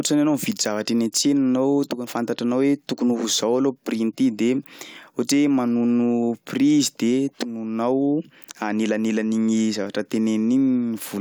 zany anao mividy zavatra eny an-tsena anao tokony fantatranao hoe tokony ho zao aloha prix-n'ity de ohatry hoe manono prix izy de tonononao anelanelan'igny zavatra teneniny igny